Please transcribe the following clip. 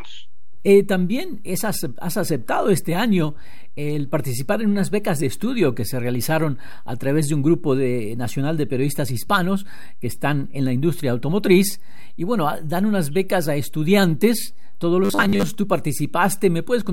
juntos. Eh, también has aceptado este año el participar en unas becas de estudio que se realizaron a través de un grupo de, nacional de periodistas hispanos que están en la industria automotriz. Y bueno, ah, dan unas becas a estudiantes todos los años. Tú participaste. ¿Me puedes